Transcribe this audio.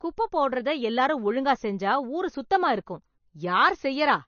குப்பை போட்றத எல்லாரும் ஒழுங்கா செஞ்சா ஊரு சுத்தமா இருக்கும். யார் செய்றா?